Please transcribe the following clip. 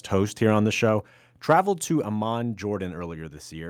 host here on the show, traveled to Amman, Jordan earlier this year,